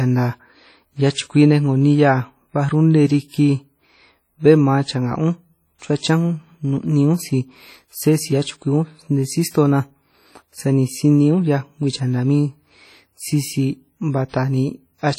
chana 'hiaj chukwi nej 'ngo nihia ba rune riki, bé maan changa' chuhua chiñán únj nun níin únj si sé si 'hiaj chukwii únj, nej sí sto'o nan sani si níin únj 'hiaj ngwii chana min sisi ba taaj ni